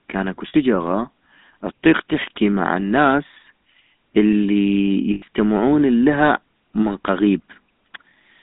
كان أن اكو سجغة اطيق تحكي مع الناس الي يستمتعون الها من قغيبفكانو